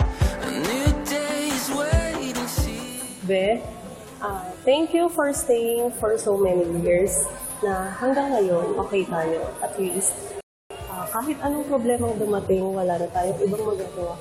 Be, uh, thank you for staying for so many years na hanggang ngayon okay tayo. At least, uh, kahit anong problemang dumating, wala na tayong ibang magagawa